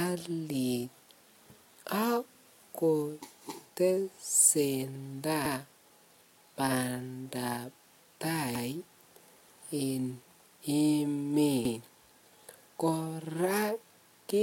serikalit ak kotesenda bandab taai en emet, kora